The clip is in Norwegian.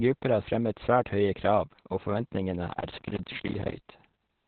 grupper har fremmet svært høye krav, og forventningene er skrudd skyhøyt.